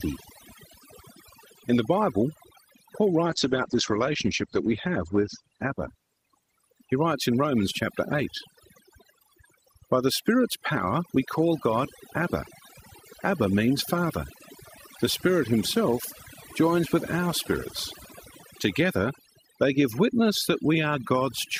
daddy. In the Bible, Paul writes about this relationship that we have with Abba. He writes in Romans chapter 8 By the Spirit's power, we call God Abba. Abba means Father. The Spirit Himself joins with our spirits. Together, they give witness that we are God's